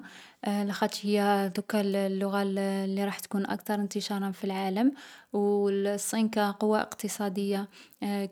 لاخاطش هي ضركا اللغة لي راح تكون اكثر انتشارا في العالم، و الصين كقوة اقتصادية